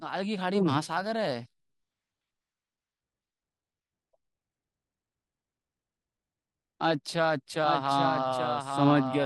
बंगाल की खाड़ी महासागर है अच्छा अच्छा हाँ हाँ समझ गया